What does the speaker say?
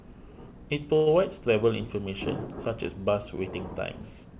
it provides travel information such as bus waiting times